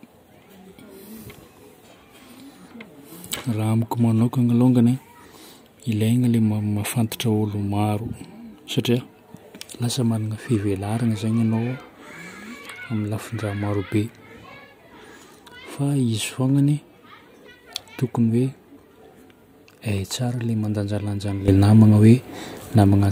Raha amiko manokagna alongany a, ilaigna ilay mahafantatra olo maro satria lasa magnana fivelarana zagny ianao amin'ny lafin-draha marobe. Fa izy fôgnany tokony hoe hay tsara ilay mandanjalanja an'ilay namagna hoe namagna